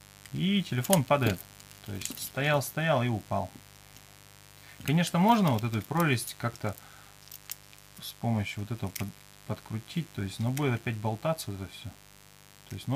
И телефон падает. То есть стоял, стоял и упал. Конечно, можно вот эту прорезь как-то с помощью вот этого под, подкрутить. То есть, но будет опять болтаться вот это все. То есть